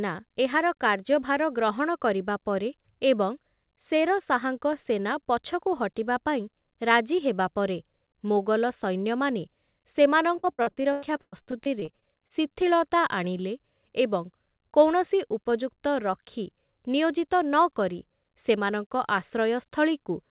ଏହାର କାର୍ଯ୍ୟଭାର ଗ୍ରହଣ କରିବା ପରେ ଏବଂ ଶେର ଶାହାଙ୍କ ସେନା ପଛକୁ ହଟିବାପାଇଁ ରାଜି ହେବା ପରେ, ମୋଗଲ ସୈନ୍ୟମାନେ ସେମାନଙ୍କ ପ୍ରତିରକ୍ଷା ପ୍ରସ୍ତୁତିରେ ଶିଥିଳତା ଆଣିଲେ ଏବଂ କୌଣସି ଉପଯୁକ୍ତ ରକ୍ଷୀ ନିୟୋଜିତ ନକରି ସେମାନଙ୍କ ଆଶ୍ରୟସ୍ଥଳୀକୁ